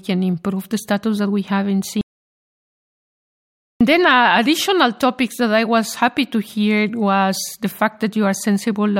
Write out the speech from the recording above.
can improve the status that we have in Siemens. And then uh, additional topics that I was happy to hear was the fact that you are sensible